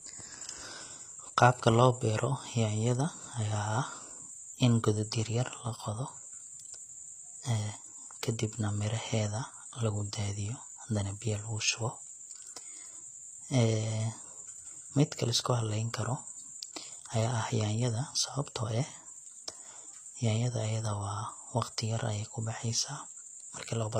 Qaabka loo beero yaanyada ayaa ah in godad yar yar laqodo. kadibna miraheeda lagu daadiyo ,hadana biya lagu shubo. Midka lisku haleyn karo ayaa ah yaanyada sababtoo eh yaanyada ayada waa waqti yar ayeey kubaxeysaa marki loo